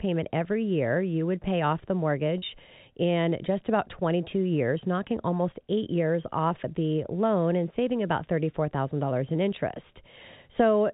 payment every year, you would pay off the mortgage in just about 22 years, knocking almost eight years off the loan and saving about $34,000 in interest. So,